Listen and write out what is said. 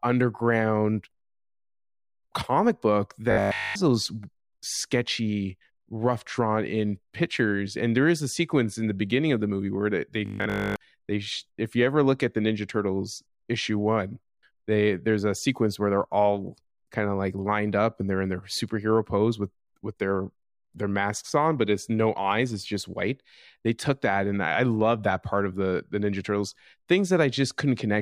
underground comic book that has those sketchy rough drawn in pictures and there is a sequence in the beginning of the movie where they, they kind of they sh- if you ever look at the ninja turtles issue one. They there's a sequence where they're all kind of like lined up and they're in their superhero pose with with their their masks on, but it's no eyes, it's just white. They took that, and I love that part of the the Ninja Turtles. Things that I just couldn't connect